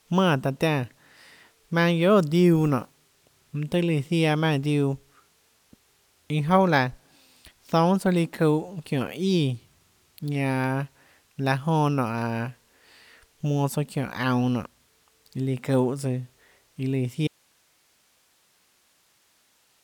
ñanã laã jonã nonê aå jmonå tsouã çiónhå aunå nonê líã çuhå tsøã iâ lùã ziaã